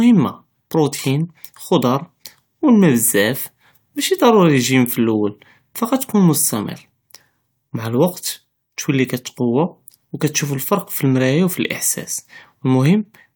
מחממה ברוטין, חודאר, ו אלמא בזאף, מאשי דרורי ריג'ים פי אלאול, פקעט קון מסתמר, מע אלוועקט, טולי קטקווה ו קתשוף אלפרק פי אלמראת ו פי אלאהסאס, אלמهم